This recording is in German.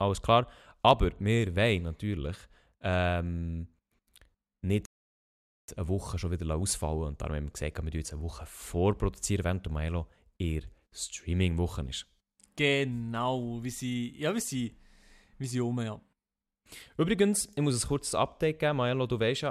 alles klar, aber wir wollen natürlich ähm, nicht eine Woche schon wieder ausfallen Und darum haben wir gesagt, wir jetzt eine Woche vorproduzieren, während Milo ihr Streaming-Woche ist. Genau, wie sie, ja, wie sie, wie sie um, ja. Übrigens, ich muss ein kurzes Update geben, Milo, du weißt ja,